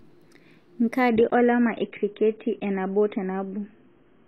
nkaadi olama e kriketi e nabo te nabo